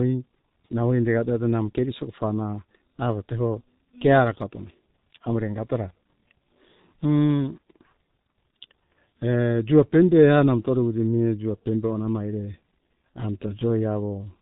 nahoi nahoi de ato ato nau keriso fana awo tego deara katom amore ingatora m juapende anamtoru mia juapembe nama aire amta joy awo